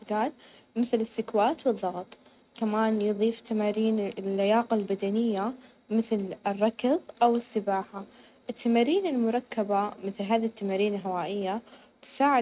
الأثقال مثل: السكوات، والظغط ،كمان يظيف تمارين اللياقة البدنية مثل: الركظ، أو السباحة ،التمارين المركبة مثل هذي التمارين الهوائية تساعد